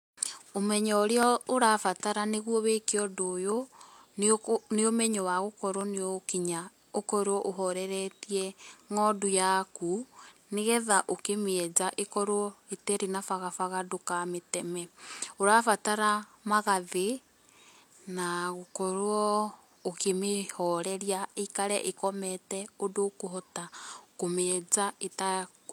Ũmenyo ũrĩa ũrabatara nĩguo wĩke ũndũ ũyũ nĩ ũmenyo wa gũkorũo nĩ ũgũkinya ũkorũo ũhoreretie ng'ondu yaku nĩ getha ũkĩmĩenja ĩkorũo itarĩ a bagabaga ndũkamĩteme. Ũrabatara magathĩ na gũkorwo ũkĩmĩhoreria ĩikare ĩkomete ũndũ ũkũhota kũmĩenja